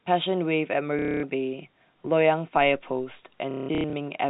Passion Wave At Marina Bay Loyang Fire Post and Sin Ming